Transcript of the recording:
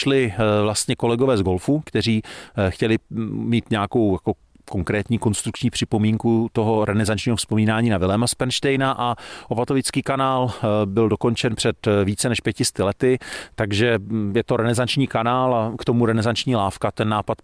přišli eh, vlastně kolegové z golfu, kteří eh, chtěli mm, mít nějakou jako konkrétní konstrukční připomínku toho renesančního vzpomínání na Viléma Spensteina a Ovatovický kanál eh, byl dokončen před eh, více než 500 lety, takže mm, je to renesanční kanál a k tomu renesanční lávka. Ten nápad